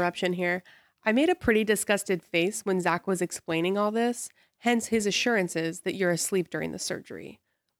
interruption here. I made a pretty disgusted face when Zach was explaining all this, hence his assurances that you're asleep during the surgery,